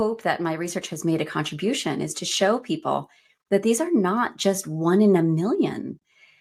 hope that my research has made a contribution is to show people that these are not just one in a million.